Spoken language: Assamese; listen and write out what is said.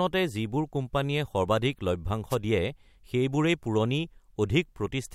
যিবোৰ কোম্পানীয়ে সৰ্বাধিক লভ্যাংশ দিয়ে সেইবোৰেই পুৰণি, অধিক প্ৰতিষ্ঠিত